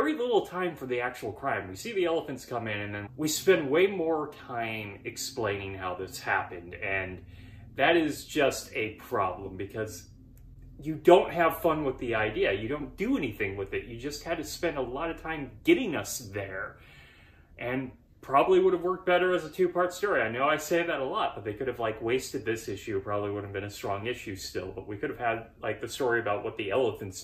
little time for the actual crime. We see the elephants come in and then we spend way more time explaining how this happened. And that is just a problem because you don't have fun with the idea. You don't do anything with it. You just had to spend a lot of time getting us there. And probably would have worked better as a two-part story. I know I say that a lot, but they could have like wasted this issue. Probably would have been a strong issue still, but we could have had like the story about what the elephants